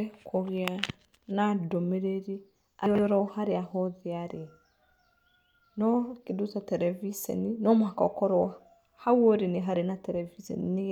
kũgĩa na ndũmĩrĩi arĩ oharĩa hothe arĩ . No kĩndũ ta terebiceni nomũhaka ũkorwo hau ũrĩ nĩharĩ na terebeceni